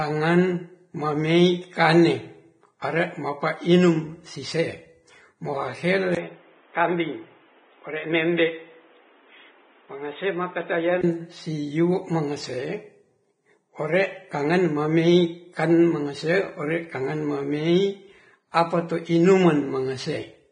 kangan mamei kane aree mapa inung siseh moahele kambing ore membe mangase makatayen siyo mangesee ore kangen mamei kan mangase ore kangen mamei apato inumen mangese.